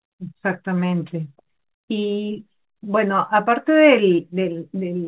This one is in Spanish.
exactamente. Y bueno, aparte del, del- de